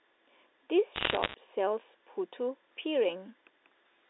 this shop sells Putu Piring